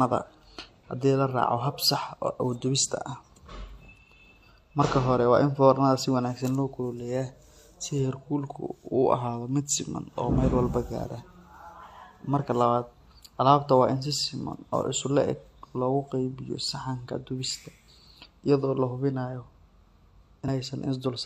haddii la raaco hab sax ah oo dubista ah. Marka hore, waa in fornada si wanaagsan loo kululeeyaa si heerkulku u ahaado mid siman oo meel walba gaadha. Marka labaad, alabta waa in si siman oo isu le’eg loogu qaybiyo saxanka dubista, iyadoo la hubinayo aysan is dul